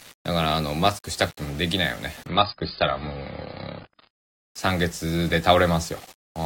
だから、あの、マスクしたくてもできないよね。マスクしたらもう、酸欠で倒れますよ。う